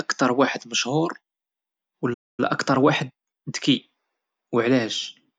أكثر واحد مشهور ولا أكثر واحد ذكي وعلاش؟